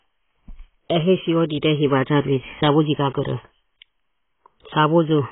E hesi orire ehi vajarueje. Savoji gagoroho savojoho.